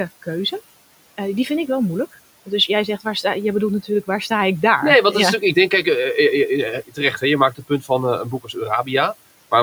keuze. Eh, die vind ik wel moeilijk. Dus jij zegt, waar sta, je bedoelt natuurlijk, waar sta ik daar? Nee, want is natuurlijk, ik denk, kijk, eh, eh, eh, terecht, hè, je maakt het punt van een boek als Arabia, Maar